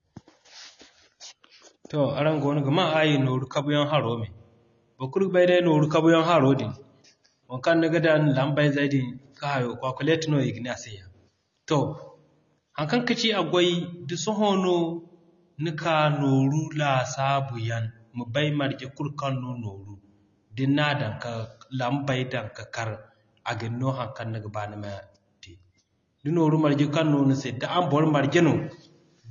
To araŋ goono ga maa aayi Nooru kabu yaŋ haro me. Boro kulu ga bay day Nooru kabu yaŋ haro din, waŋ kaŋ niga dan lambay zey din ka hayo Calculator no iga ne a se ya. To haŋ kaŋ kaci a goy, da sohõ no ni k'a nooru laasabu yaŋ, ma bay marje kulu kaŋ no nooru, din na dan ka lambay dan ka kar, a gin no haŋ kaŋ niga ba nima te. Da nooru marje kaŋ no ni se, da araŋ boro marje no